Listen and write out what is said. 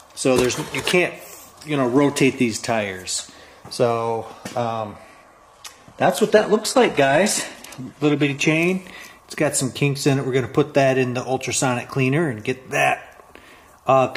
So there's you can't you know rotate these tires. So um, that's what that looks like, guys. Little bitty chain. It's got some kinks in it. We're gonna put that in the ultrasonic cleaner and get that uh,